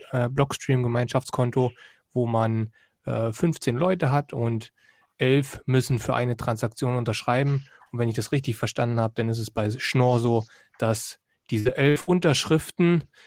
äh, Blockstream Gemeinschaftskonto, wo man 15 äh, Leute hat und 11 müssen für eine Transaktion unterschreiben. Und wenn ich das richtig verstanden habe, dann ist es bei Schnorr so, dass diese elf Unterschriften